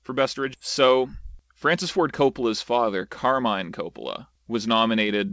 for best original So Francis Ford Coppola's father, Carmine Coppola, was nominated